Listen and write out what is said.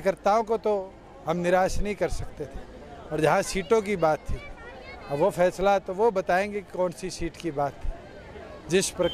कार्यकर्ताओं को तो हम निराश नहीं कर सकते थे और जहाँ सीटों की बात थी अब वो फैसला तो वो बताएंगे कि कौन सी सीट की बात थी जिस